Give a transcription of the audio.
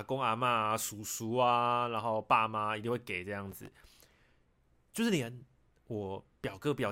公阿妈啊、叔叔啊，然后爸妈一定会给这样子，就是连我表哥、表